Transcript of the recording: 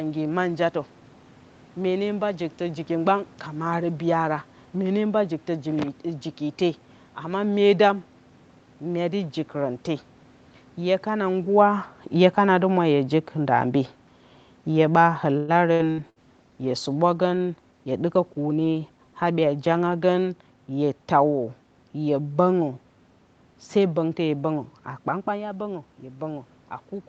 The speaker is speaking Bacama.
ngi manjatǝ mene mba jiktǝ jik mgban ka marǝ biyaramena mba jiktǝ jiki she ma myeedǝm myedɨ jikrǝntehye kana ngura hye kana dɨ mwa hye jik ndambe hyeba hɨlarǝn hye sɨɓwagǝnhye ɗikǝ kune habye a janga gǝn hye tawǝ hye bǝngǝ se bǝntɛ hye bǝngǝ na kpankpan hye bǝngǝ na kurkur